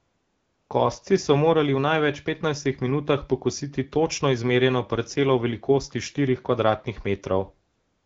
Kosci so morali v največ petnajstih minutah pokositi točno izmerjeno parcelo v velikosti štirih kvadratnih metrov.